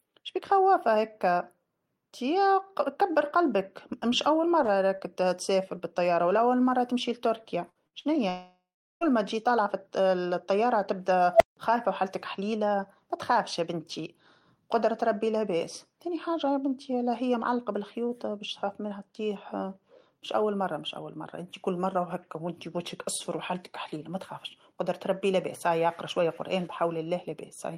شبيك خوافه هاكا، نتيا كبر قلبك، مش أول مره راك تسافر بالطيارة ولا أول مره تمشي لتركيا، شناهي كل ما تجي طالعه فال- للطياره تبدا خايفة وحالتك حليله، ما تخافش ا بنتي، قدرة ربي لاباس، تاني حاجة ا بنتي علاه هي معلقة بالخيوط باش تخاف منها تطيح، مش أول مره مش أول مره، انت كل مره وهكذا وأنت وجهك أصفر وحالتك حليله ما تخافش، قدرة ربي لاباس، ايا اقرا شويه قرآن بحول الله لا بأس